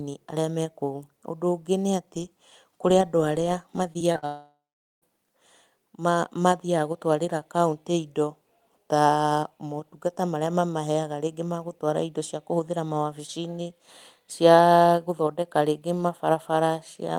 arĩa mekũu. Ũndũ ũngĩ nĩatĩ, kũrĩ andũ arĩa mathiaga mathiaga gũtwarĩra kauntĩ indo taa motungata marĩa mamahega rĩngĩ magũtwara indo cia kũhũthĩra mawabici-inĩ, ciaa gũthondeka rĩngĩ mabarabara, cia